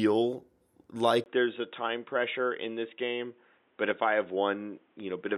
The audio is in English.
feel like there's a time pressure in this game. But if I have one you know bit of